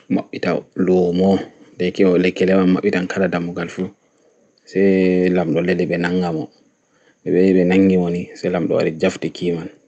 o maɓɓita lumo ɗake lekile man maɓɓitan kala ɗammugal fu se lamɗo leli ɓe nanga mo se lamɗo wari jafti ki